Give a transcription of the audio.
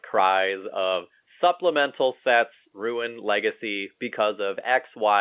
cries of supplemental sets ruin legacy because of X, Y,